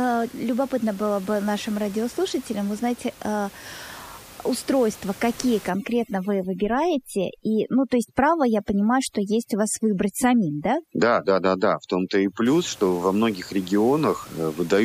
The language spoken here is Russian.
э, любопытно было бы нашим радиослушателям узнать э, устройства, какие конкретно вы выбираете, и, ну, то есть право, я понимаю, что есть у вас выбрать самим, да? Да, да, да, да. В том-то и плюс, что во многих регионах э, выдают,